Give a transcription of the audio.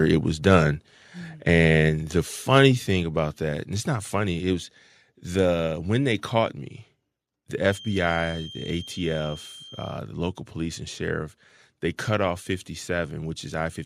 it was done and the funny thing about that and it's not funny it was the when they caught me the fbi the atf uh, the local police and sheriff they cut off 57, which is I